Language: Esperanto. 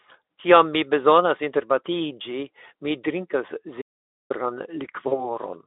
Kiam mi bezonas interbatiĝi, mi drinkas zingibran likvoron.